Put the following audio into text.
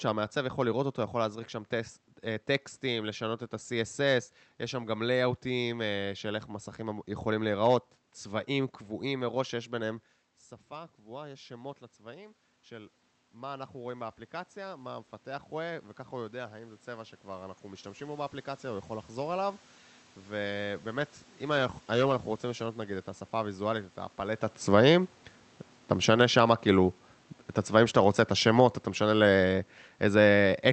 שהמעצב יכול לראות אותו, יכול להזריק שם טס, אה, טקסטים, לשנות את ה-CSS, יש שם גם לייאאוטים אה, של איך מסכים יכולים להיראות, צבעים קבועים מראש, שיש ביניהם שפה קבועה, יש שמות לצבעים של מה אנחנו רואים באפליקציה, מה המפתח רואה, וככה הוא יודע האם זה צבע שכבר אנחנו משתמשים בו באפליקציה, הוא יכול לחזור אליו. ובאמת, אם היום אנחנו רוצים לשנות נגיד את השפה הוויזואלית, את הפלטת צבעים, אתה משנה שמה כאילו את הצבעים שאתה רוצה, את השמות, אתה משנה לאיזה אקס